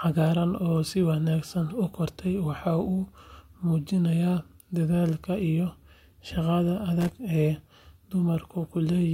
cagaaran oo si wanaagsan u kortay waxa uu muujinayaa dadaalka iyo shaqada adag ee dumarku ku